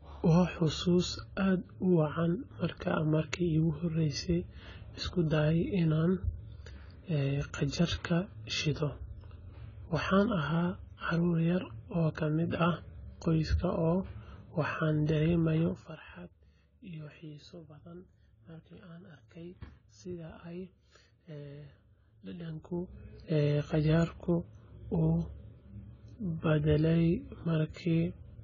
Waa xusuus aad u macaan markaan markii ugu horraysay isku dayay inaan qajaarka shiilo. Waxaan ahaa carruur yar oo ka mid ah qoyska oo waxaan dareemay farxad iyo xiiso badan markii aan arkey sidii ay dhadhanka qajaarku u baddalay markii